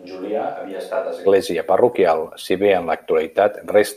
Julià havia estat església parroquial si bé en l'actualitat resta